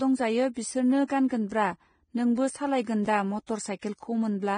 दंजायो बिसोरनो गानगोनब्रा नोंबो सालायगोन्दा मटर साइखेलखौ मोनब्ला.